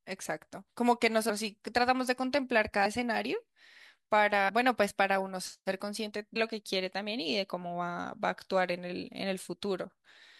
exacto. Como que nosotros sí tratamos de contemplar cada escenario para, bueno, pues para uno ser consciente lo que quiere también y de cómo va, va a actuar en el, en el futuro.